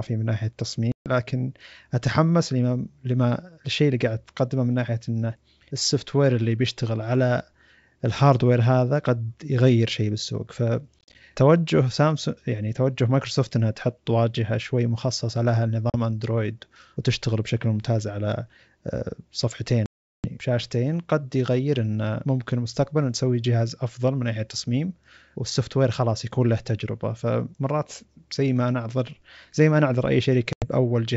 من ناحيه التصميم لكن اتحمس لما لما الشيء اللي قاعد تقدمه من ناحيه انه السوفت وير اللي بيشتغل على الهاردوير هذا قد يغير شيء بالسوق ف توجه سامسونج يعني توجه مايكروسوفت انها تحط واجهه شوي مخصصه لها لنظام اندرويد وتشتغل بشكل ممتاز على صفحتين يعني شاشتين قد يغير ان ممكن مستقبلا نسوي جهاز افضل من ناحيه التصميم والسوفت وير خلاص يكون له تجربه فمرات زي ما نعذر زي ما نعذر اي شركه باول